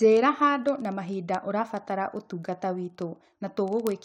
Njĩra handũ na mahinda ũrabatara ũtungata ũtũ, na tũgũgwĩkĩra